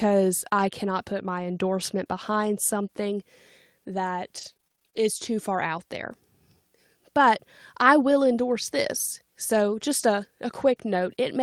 because I cannot put my endorsement behind something that is too far out there. But I will endorse this. So, just a, a quick note it may